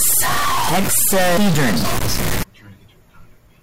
hexahedron.